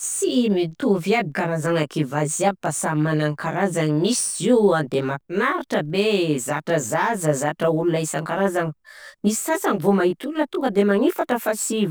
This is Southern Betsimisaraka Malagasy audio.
Sy mitovy aby karazagna kivà ziaby fa samy gny karazany, misy zio de mahafinaritra be, zatra zaza, zatra olo isan-karazagny fa misy sasany vô mahita olona tonga de magnifatra fa sy